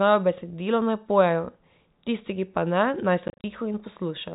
poznajo besedilo, naj pojejo, tisti, ki pa ne, naj so tiho in poslušajo.